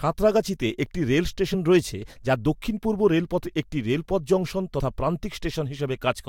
সাঁতরাগাছিতে একটি rail station রয়েছে যা দক্ষিণ পূর্ব রেলপথের একটি রেলপথ জংশন তথা প্রান্তিক স্টেশন হিসাবে কাজ